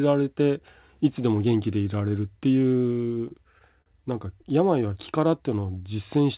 られていつでも元気でいられるっていうなんか病は気からっていうのを実践し